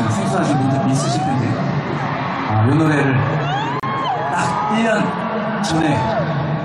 생소하신 분들도 있으실 텐데 아, 이 노래를 딱 1년 전에